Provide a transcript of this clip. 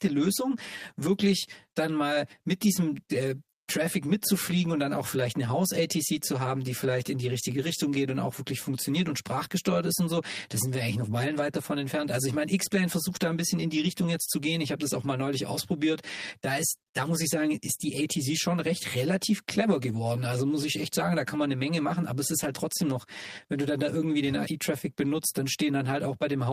Lösung, wirklich dann mal mit diesem äh, Traffic mitzufliegen und dann auch vielleicht eine Haus-ATC zu haben, die vielleicht in die richtige Richtung geht und auch wirklich funktioniert und sprachgesteuert ist und so, da sind wir eigentlich noch meilenweit davon entfernt. Also ich meine, X-Plane versucht da ein bisschen in die Richtung jetzt zu gehen. Ich habe das auch mal neulich ausprobiert. Da ist da muss ich sagen, ist die ATC schon recht relativ clever geworden. Also muss ich echt sagen, da kann man eine Menge machen, aber es ist halt trotzdem noch, wenn du dann da irgendwie den AI-Traffic benutzt, dann stehen dann halt auch bei dem